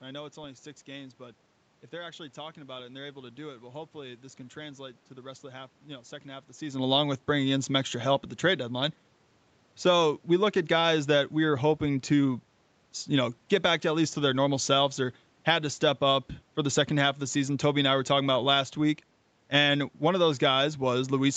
And I know it's only six games, but if they're actually talking about it and they're able to do it, well, hopefully this can translate to the rest of the half, you know, second half of the season, along with bringing in some extra help at the trade deadline. So we look at guys that we are hoping to, you know, get back to at least to their normal selves or had to step up for the second half of the season. Toby and I were talking about last week. And one of those guys was Luis